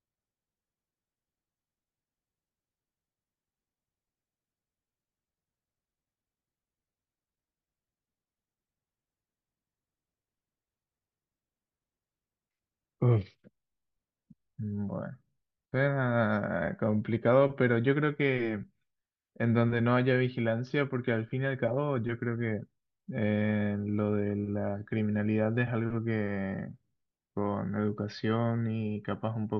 Uf. Bueno, suena complicado, pero yo creo que en donde no haya vigilancia, porque al fin y al cabo yo creo que eh, lo de la criminalidad es algo que con educación y capaz un